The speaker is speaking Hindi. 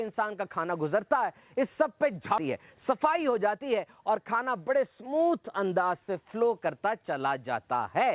इंसान का खाना गुजरता है इस सब पे झाड़ू है सफाई हो जाती है और खाना बड़े स्मूथ अंदाज से फ्लो करता चला जाता है